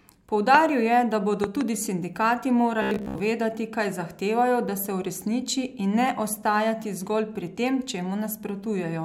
Poudaril je, da bodo tudi sindikati morali povedati, kaj zahtevajo, da se uresniči, in ne ostajati zgolj pri tem, čemu nasprotujejo.